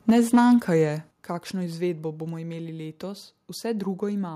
Neznanka je, kakšno izvedbo bomo imeli letos, vse drugo